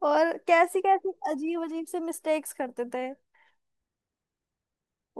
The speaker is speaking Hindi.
और कैसी कैसी अजीब अजीब से मिस्टेक्स करते थे